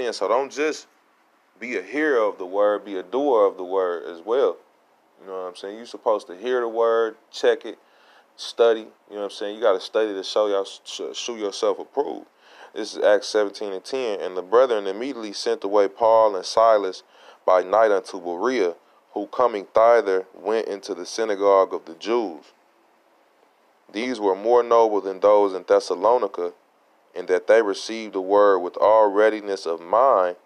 10. So don't just be a hearer of the word, be a doer of the word as well. You know what I'm saying? You're supposed to hear the word, check it, study. You know what I'm saying? You got to study to show y'all, show yourself approved. This is Acts 17 and 10. And the brethren immediately sent away Paul and Silas by night unto Berea, who coming thither went into the synagogue of the Jews. These were more noble than those in Thessalonica, in that they received the word with all readiness of mind